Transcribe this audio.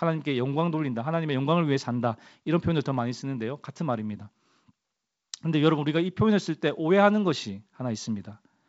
하나님께 영광 돌린다. 하나님의 영광을 위해 산다. 이런 표현을 더 많이 쓰는데요. 같은 말입니다. 근데 여러분 우리가 이 표현을 쓸 때 오해하는 것이 하나 있습니다.